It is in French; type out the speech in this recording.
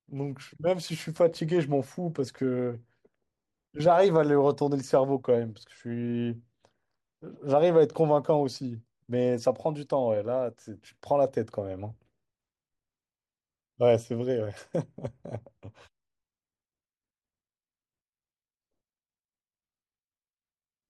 Donc, je- même si je suis fatigué, je m'en fous parce que j'arrive à lui retourner le cerveau quand même. Parce que je suis... J'arrive à être convaincant aussi. Mais ça prend du temps, ouais. Là, tu tu te prends la tête quand même. hein. Ouais, c'est vrai, ouais.